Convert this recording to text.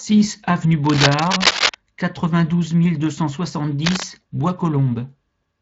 six avenue Baudard, quatre-vingt-douze mille deux cent soixante-dix Bois-Colombes